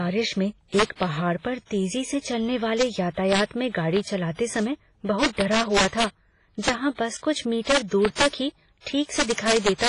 बारिश में एक पहाड़ पर तेजी से चलने वाले यातायात में गाड़ी चलाते समय बहुत डरा हुआ था, जहाँ बस कुछ मीटर दूर तक ही ठीक से दिखाई देता